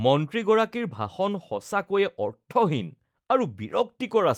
মন্ত্ৰীগৰাকীৰ ভাষণ সঁচাকৈয়ে অৰ্থহীন আৰু বিৰক্তিকৰ